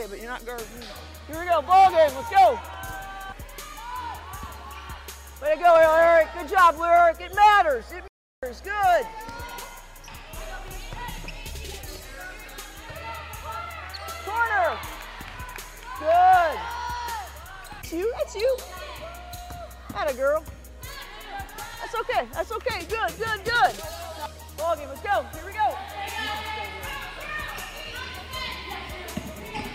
but you're not guarding me. Here we go, ball game, let's go. Way to go, Eric. Good job, Eric. It matters. It matters. Good. Corner. Good. It's you. That's you. That a girl. That's okay. That's okay. Good, good, good. Ball game. Let's go. Here we go.